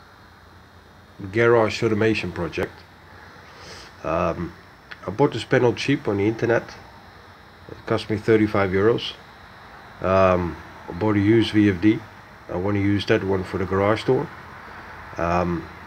garage automation project. Um, I bought this panel cheap on the internet. It cost me 35 euros. Um, I bought a used VFD. I want to use that one for the garage door. Um,